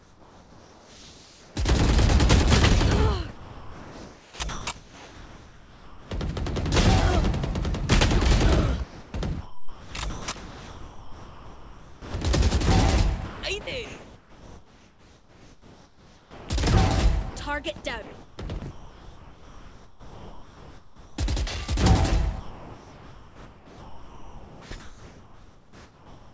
Target down.